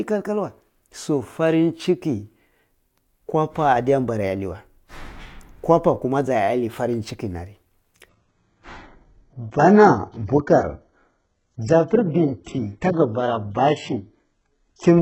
kal-kal wey so farin cikin kwapa adde mbara iya lai wey kwappa kuma ja iya ini farin ciki na ri bana bukur yabir bin ti taga bwa bashi kimbil